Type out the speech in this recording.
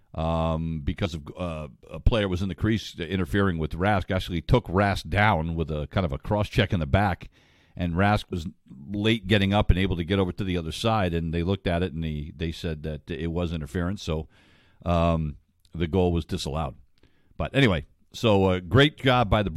um, because of, uh, a player was in the crease interfering with Rask. Actually, took Rask down with a kind of a cross check in the back, and Rask was late getting up and able to get over to the other side. And they looked at it and they, they said that it was interference. So um, the goal was disallowed. But anyway, so uh, great job by the